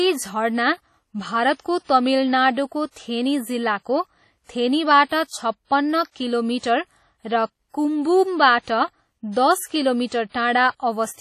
झरना भारतको तमिलनाडुको थेनी जिल्लाको थेनीबाट छपन्न किलोमिटर र कुम्बुमबाट दस किलोमिटर टाढा अवस्थित